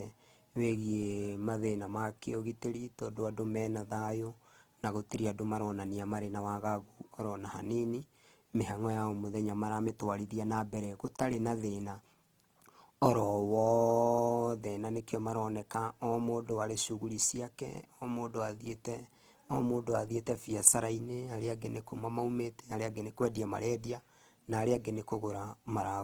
wĩgiĩ mathĩna ma kĩũgitĩri tondũ andũ mena thayũ na gũtirĩ andũ maronania marĩ na wagagu oro hanini, mĩhang'o ya o mũthenya maramĩtwarithia na mbere gũtarĩ na thĩna oro wothe na nĩkĩo maroneka o mũndũ arĩ cuguri ciake, o mũndũ athiĩte, o mũndũ athiĩte bacara-inĩ, arĩa angĩ nĩ kuma maumĩte, arĩa angĩ nĩ kwendia marendia na arĩa angĩ nĩ kũgũra maragũra.